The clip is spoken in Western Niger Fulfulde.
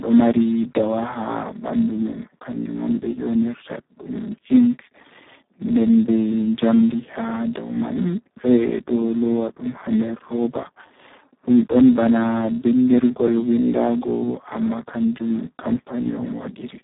woni gomnati hakkila be mabbe